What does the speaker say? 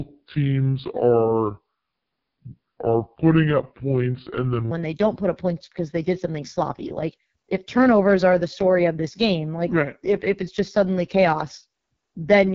both teams are are putting up points and then when they don't put up points because they did something sloppy. Like if turnovers are the story of this game, like right. if, if it's just suddenly chaos, then